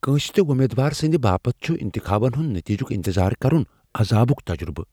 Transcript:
كٲن٘سہِ تہِ وۄمیدوار سندِ باپت چھٗ انخابن ہندِ نتیجٗك انتظار كرٗن عضابٗك تجرٗبہٕ ۔